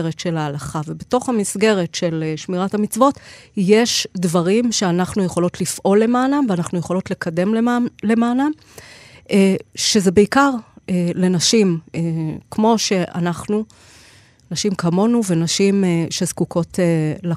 של ההלכה ובתוך המסגרת של אה, שמירת המצוות, יש דברים שאנחנו יכולות לפעול למענם ואנחנו יכולות לקדם למענם, אה, שזה בעיקר אה, לנשים כמו שאנחנו, נשים כמונו ונשים שזקוקות